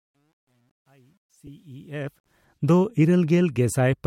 U N I C E F ᱫᱚ ᱤᱨᱟᱹᱞᱜᱮᱞ ᱜᱮᱥᱟᱭ